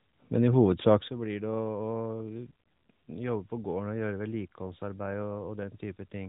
Men i hovedsak så blir det å å jobbe på gården og gjøre vedlikeholdsarbeid å og den type ting.